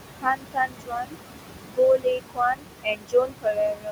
Han Tan Juan Goh Lay Kuan and Joan Pereira